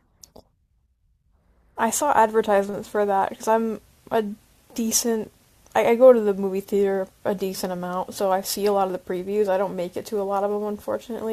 I saw advertisements for that because I'm a decent. I, I go to the movie theater a decent amount, so I see a lot of the previews. I don't make it to a lot of them, unfortunately,